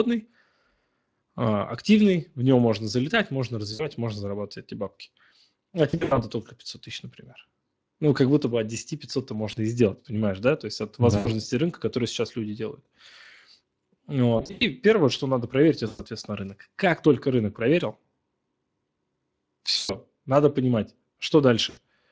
а, активный, в него можно залетать, можно развивать, можно зарабатывать эти бабки. А тебе надо только 500 тысяч, например. Ну, как будто бы от 10 500 то можно и сделать, понимаешь, да? То есть от возможностей да. рынка, которые сейчас люди делают. Вот. И первое, что надо проверить, это, соответственно, рынок. Как только рынок проверил, все, надо понимать, что дальше.